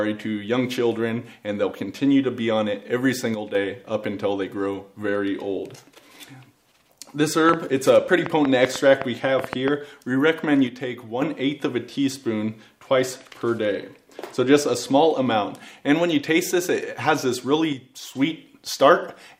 to young children and they'll continue to be on it every single day up until they grow very old this herb. It's a pretty potent extract we have here. We recommend you take 1 8th of a teaspoon twice per day. So just a small amount. And when you taste this, it has this really sweet start